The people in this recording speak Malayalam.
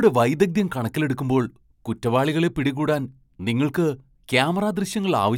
വൈദഗ്ദ്ധ്യം കണക്കിലെടുക്കുമ്പോൾ, കുറ്റവാളികളെ പിടികൂടാൻ നിങ്ങൾക്ക് ക്യാമറ ദൃശ്യങ്ങൾ